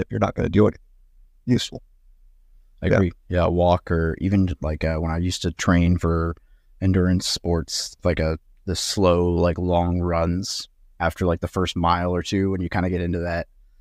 if you're not going to do it useful i agree yeah, yeah walk or even like uh, when i used to train for endurance sports like a uh, the slow like long runs after like the first mile or two when you kind of get into that